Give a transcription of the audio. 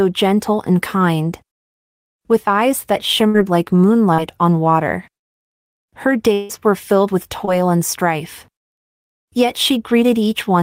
gentle and kind. With eyes that shimmered like moonlight on water. Her days were filled with toil and strife. Yet she greeted each one